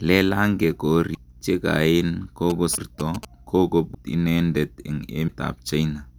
Lelange korik chekaen kokosirto kokoput inendet en emet ap china